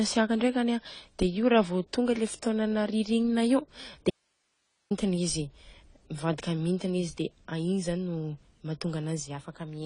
ndreka dia io ra vô tonga le fotônana rirignina io dia mintina izy. Mivadika mintina izy dia ai igny zani matonga ananjy afaka